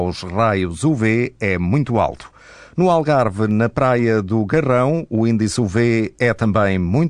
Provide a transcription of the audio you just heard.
aos raios UV é muito alto. No Algarve, na praia do Garrão, o índice UV é também muito